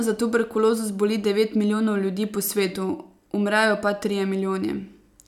za tuberkulozo zboli devet milijonov ljudi po svetu, umrejo pa trije milijoni.